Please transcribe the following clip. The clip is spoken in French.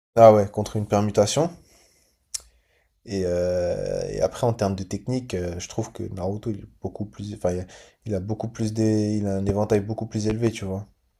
Ah ouais, contre une permutation. Et, euh, et après, en termes de technique, euh, je trouve que Naruto, il est beaucoup plus, enfin, il a- il a beaucoup plus des, il a un éventail beaucoup plus élevé, tu vois.